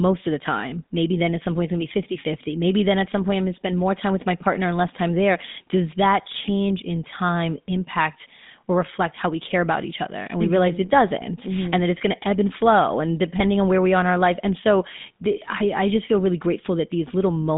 most of the time. Maybe then at some point it's going to be 50 50. Maybe then at some point I'm going to spend more time with my partner and less time there. Does that change in time impact or reflect how we care about each other? And we mm-hmm. realize it doesn't, mm-hmm. and that it's going to ebb and flow, and depending on where we are in our life. And so the, I, I just feel really grateful that these little